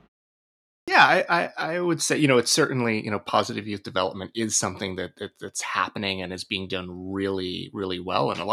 Yeah, I, I, I, would say, you know, it's certainly, you know, positive youth development is something that, that, that's happening and is being done really, really well in a